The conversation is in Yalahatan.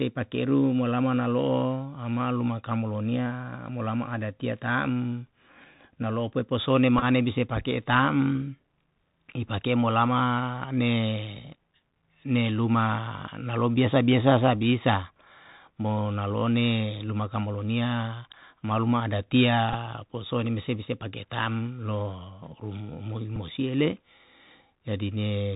pake'eru molama nalo'o ama luma kamolo nia molama adati ta'm nalo'o poe posone mane bisae pake'e ta'm, i pake'e molama ne luma biasa biasa sa bisa. mo nalo'o ne luma kamolonia maluma adatia posone mesae bisae pake ta'm lo rum u musie le. jadi nie